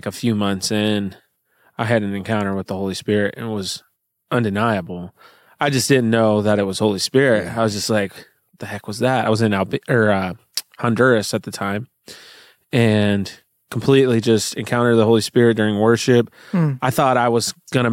a few months in, I had an encounter with the Holy Spirit and it was undeniable. I just didn't know that it was Holy Spirit. Yeah. I was just like, "The heck was that?" I was in Albi- or uh, Honduras at the time, and completely just encounter the Holy Spirit during worship. Mm. I thought I was going to